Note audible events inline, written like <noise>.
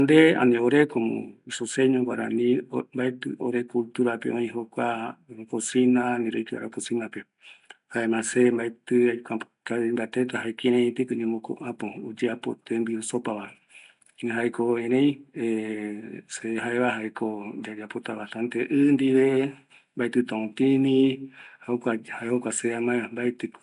﻿Yande ani ore komo isoseño guarani, o mbaetɨ orekosinape oï jokua kosina, ani roike vaera kosinape, jaema se maetɨ aikua kavi mbateta jae kiraieteiko äpo oyeapo tembiu sopava, jaeko erei <hesitation> se jaeva yayapota bastante ɨ ndive, mbaetɨta otïni, jokua, jokua se amaeva mbaeti